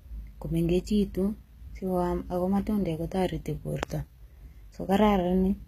komengechitu sigoam ago matundek kotoreti borto. So kararan